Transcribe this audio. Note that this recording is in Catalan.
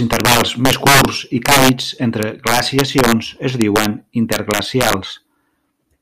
intervals més curts i càlids entre glaciacions es diuen interglacials.